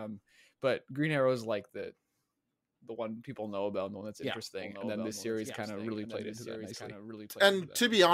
Um, but Green Arrow is like the the one people know about and the one that's interesting. Yeah. And then this series kind of really played into that nicely. And to be